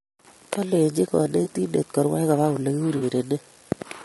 Kolenji konetindet korwai koba olekiurerene